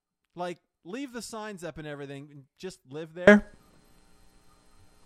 Like leave the signs up and everything, and just live there?"